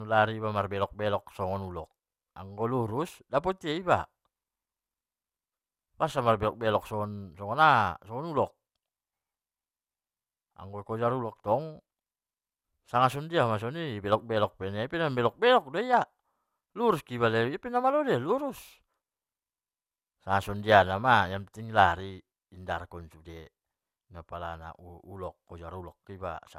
mar belok belok songon ulok, anggo lurus dapot ia iba, marsa mar belok-belok songon aha songon ulok, anggo di kojar ulok tong, sanga songon dia ma soni, belok-belok penianon ia pe belok-belok do ia, lurus pe iba ia pe namalo do ia lurus, sanga songon dia na ma, naponting lari, hindarkon sude in ma pala ulok, kojar ulok iba,